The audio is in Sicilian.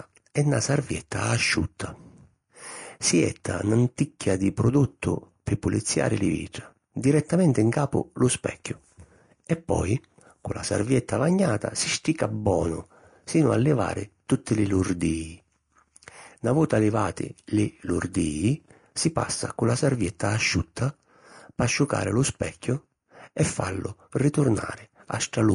e na sarvietta asciutta. Si jetta 'n tanticchia di produttu pi puliziari li vitra, direttamenti ncapu lu specchiu e poi cu la sarvietta vagnata si strica bonu sinu a livari tutti li lurdìi. Na vota livati li lurdìi si passa cu la sarvietta asciutta p'asciucari lu specchiu e fallu riturnari a